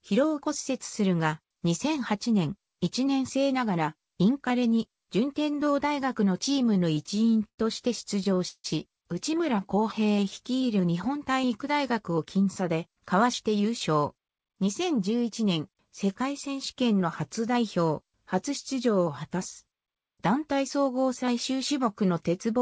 疲労骨折するが、2008年、1年生ながら、インカレに順天堂大学のチームの一員として出場し、内村航平率いる日本体育大学を僅差で、かわして優勝。2011年、世界選手権の初代表、初出場を果たす。団体総合最終種目の鉄